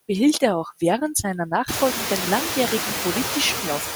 behielt er auch während seiner nachfolgenden langjährigen politischen Laufbahn